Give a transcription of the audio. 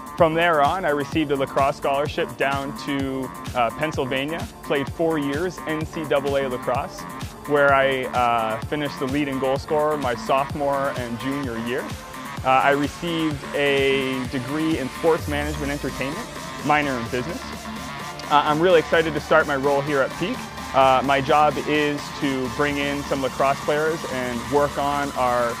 From there on, I received a lacrosse scholarship down to uh, Pennsylvania, played four years NCAA lacrosse, where I uh, finished the leading goal scorer my sophomore and junior year. Uh, I received a degree in sports management entertainment, minor in business. Uh, I'm really excited to start my role here at PEAC. Uh, my job is to bring in some lacrosse players and work on our